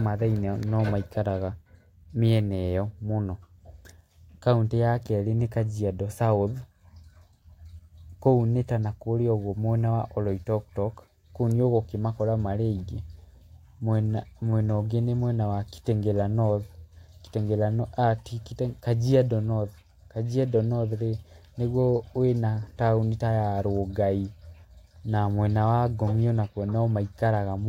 Maathai no maikaraga mĩena ĩyo mũno. Kaũntĩ ya kerĩ nĩ Kajiado South, kũu nĩ ta nakũrĩa ũguo mwena wa Oloitoktok, kũu nĩ ũgũkĩmakora marĩ aingĩ. Mwena ũngĩ nĩ mwena wa Kajiado North, Kajiado North rĩ nĩguo wĩna taũni ta ya Rongai naguo mwena wa Ngong onakuo no maikaraga